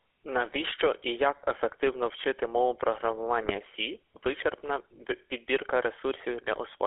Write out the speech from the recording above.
Навіщо і як ефективно вчити мову програмування Сі: вичерпна підбірка ресурсів для освоєння